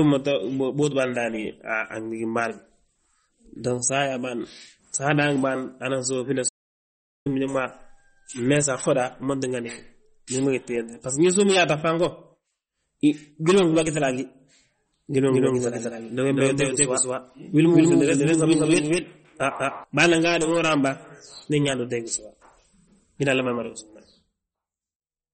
ma bóoti bâan a fnɓigim bâan ma. Dong sa adaangi bâan, anan sów wina súm túm biñaŋ ma mmeesa a ffoda wi ma tíngani biñaŋ ma gitti, baso ndi súmi yaata a fnbago, gwili ma gdúba gíŧale a gí, gwili ma gdúba giŧale a gí dong wembe uteeg sówa. Wili ma wúflini resi njiminhabi ngi wil, baanan gaade wi ma raam ba, ñe nyaande wi teeg sówa, hina alama mada wi sówna.